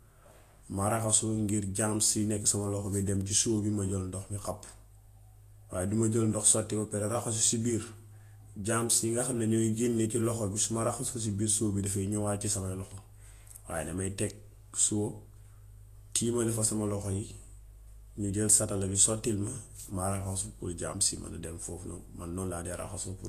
ma raxasu ngir jaams yi nekk suma loxo me dem ci soo bi ma jël ndox, ñu xàpp. Waaye duma jël ndox raxasu si biir jaams yi nga xam ni ñooy génne ci loxo bi, su ma raxasoo si biir soo bi dafaay ñówaat ci samay loxo. Waaw damay teg soo tiimale fa sama loxo yi, ñu jël satala bi sottil ma, ma raxasu pour jaamsi man a dellu foofu noonu. Man noon laa dee raxasee pour